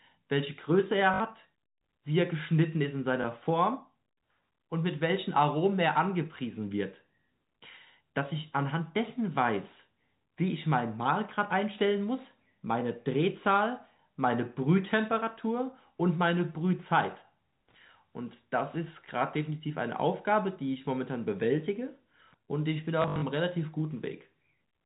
welche Größe er hat, wie er geschnitten ist in seiner Form und mit welchen Aromen er angepriesen wird, dass ich anhand dessen weiß, wie ich meinen Mahlgrad einstellen muss, meine Drehzahl, meine Brühtemperatur und meine Brühzeit. Und das ist gerade definitiv eine Aufgabe, die ich momentan bewältige und ich bin auf einem relativ guten Weg.